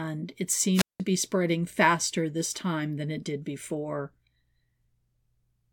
and it seems to be spreading faster this time than it did before.